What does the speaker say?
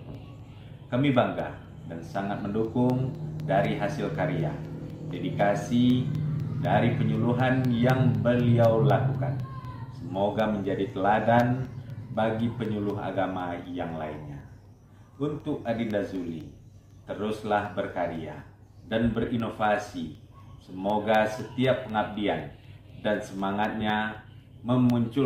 Kami bangga dan sangat mendukung dari hasil karya, dedikasi, dari penyuluhan yang beliau lakukan. Semoga menjadi teladan bagi penyuluh agama yang lainnya. Untuk Adinda Zuli, teruslah berkarya dan berinovasi. Semoga setiap pengabdian dan semangatnya memunculkan